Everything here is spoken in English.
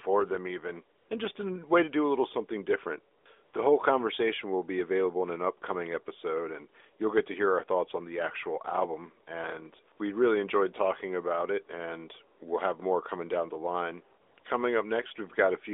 before them, even, and just a way to do a little something different. The whole conversation will be available in an upcoming episode, and you'll get to hear our thoughts on the actual album. And we really enjoyed talking about it, and we'll have more coming down the line. Coming up next, we've got a few